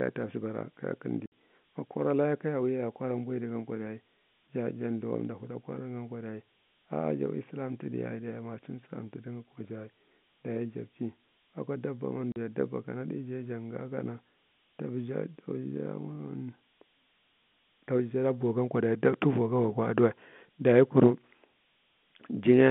tasibare ka kulli, makoru laka kaja uwi yaye daye jan dthugomda hudan i ja uwi sira thid da uwi sira tidi, a ko dabba ma kana thāgth jaye janga kana ta beji jada buth wa gan ko thaath tuko gan ko adiye daye kur jigangan